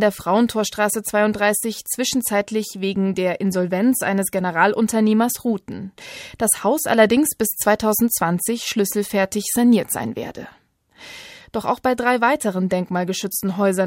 der Frauentorstraße 32 zwischenzeitlich wegen der Insolvenz eines Generalunternehmers ruhten. Das Haus allerdings bis 2020 schlüsselfertig saniert sein werde. Doch auch bei drei weiteren denkmalgeschützten Häusern